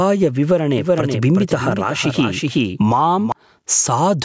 आयविवरणे प्रतिबिम्बितः राशिः मां साधु